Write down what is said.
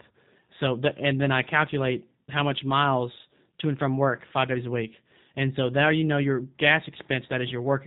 So that and then I calculate how much miles to and from work five days a week. And so there you know your gas expense, that is your work